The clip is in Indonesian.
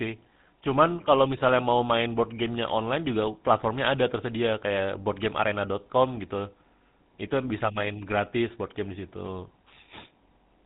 sih. Cuman kalau misalnya mau main board gamenya online juga platformnya ada tersedia kayak boardgamearena.com gitu. Itu bisa main gratis board game di situ,